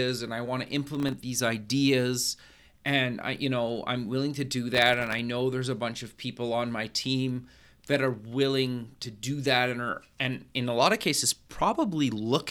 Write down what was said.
and I want to implement these ideas and I you know, I'm willing to do that and I know there's a bunch of people on my team that are willing to do that and are and in a lot of cases probably looking